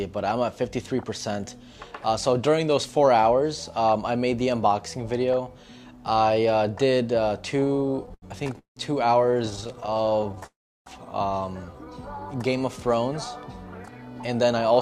it, but I'm at 53%. Uh, so during those four hours, um, I made the unboxing video. I uh, did uh, two, I think two hours of um, Game of Thrones. And then I also